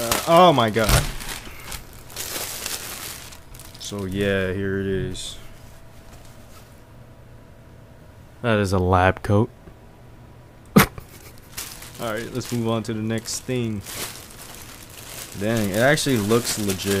Uh, oh my god. So yeah, here it is. That is a lab coat. Alright, let's move on to the next thing. Dang, it actually looks legit.